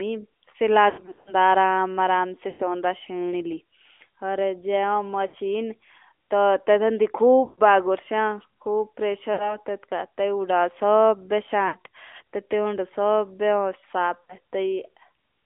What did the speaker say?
से लगे रोना चाहिए।